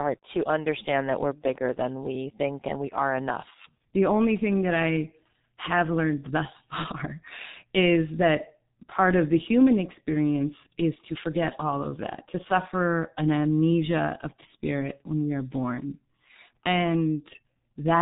start to understand that we're bigger than we think and we are enough? The only thing that I have learned thus far is that part of the human experience is to forget all of that, to suffer an amnesia of the spirit when we are born. And that